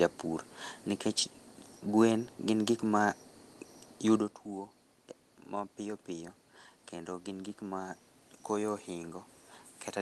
japur, nikech gwen gin gikmayudo tuo mapiyopiyo kendo gin gikma koyo ohingo kata